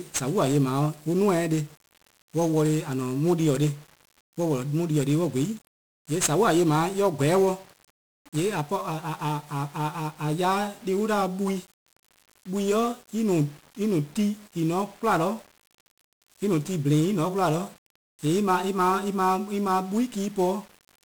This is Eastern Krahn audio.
sobo'-deh: :dao' :neheh' on 'duo:-eh 'weh an worlor :a-a' 'di di-dih-deh+, :mor on worlor: 'di di-dih-deh+ on :gweh 'i, :yee' sobo'-deh :yeh :dao' :mor eh :gweh 'o-dih, :yee' :a ya 'de deh an 'da-dih-a buo+, buo+ :dao' en no ti :en :ne-a 'de 'kwla, en no ty+ :bliin :bliin en :ne 'de 'kwla, :yee' eh 'ble 'buo'+ me-: en po,